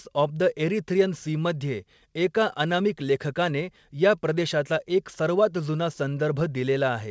Of the Erythraean Sea मध्ये एका अनामिक लेखकाने या प्रदेशाचा एक सर्वात जुना संदर्भ दिलेला आहे.